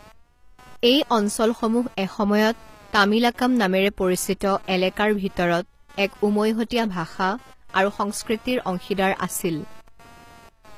এই অঞ্চলসমূহ এসময়ত তামিলাকাম নামেৰে পৰিচিত এলেকাৰ ভিতৰত এক উমৈহতীয়া ভাষা আৰু সংস্কৃতিৰ অংশীদাৰ আছিল।